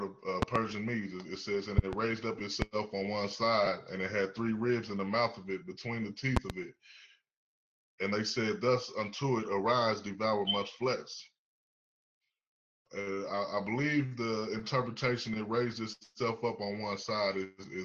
the uh, Persian Medes. It says, and it raised up itself on one side, and it had three ribs in the mouth of it, between the teeth of it. And they said, Thus unto it arise, devour much flesh. Uh, I, I, believe the interpretation that raised itself up on one side is, is